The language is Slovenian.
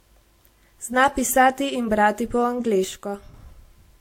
Zna pisati in brati po angleško.